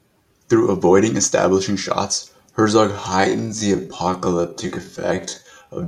Through avoiding establishing shots, Herzog heightens the apocalyptic effect of